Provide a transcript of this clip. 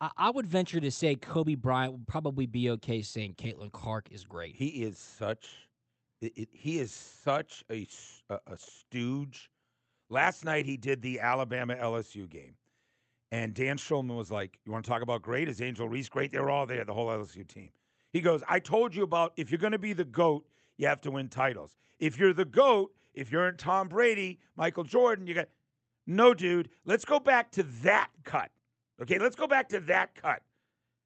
I, would venture to say Kobe Bryant would probably be okay saying Caitlin Clark is great. He is such. It, it, he is such a, a, a stooge. Last night he did the Alabama LSU game, and Dan Shulman was like, "You want to talk about great? Is Angel Reese great? They were all there, the whole LSU team." He goes, "I told you about if you're going to be the goat, you have to win titles. If you're the goat, if you're in Tom Brady, Michael Jordan, you got no dude. Let's go back to that cut Okay, let's go back to that cut.